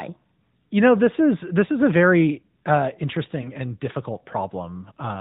you know this is this is a very uh, interesting and difficult problem uh,